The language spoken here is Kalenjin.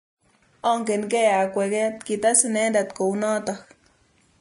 Ongenkei akweket. kites inendet kounotok.